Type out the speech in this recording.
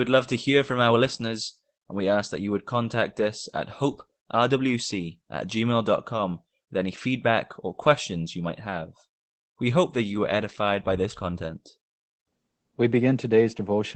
would love to hear from our listeners, and we ask that you would contact us at hoperwc at gmail.com with any feedback or questions you might have. We hope that you were edified by this content. We begin today's devotional